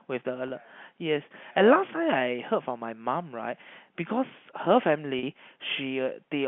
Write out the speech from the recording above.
with the alert yes and last time I heard from my mum right because her family she they